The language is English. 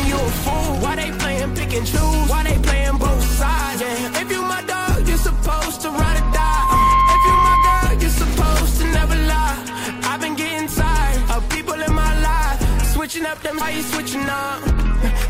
you a fool. Why they playing pick and choose? Why they playing both sides? Yeah. If you my dog, you're supposed to ride or die. Uh, if you my girl, you're supposed to never lie. I've been getting tired of people in my life switching up them Why you switching up?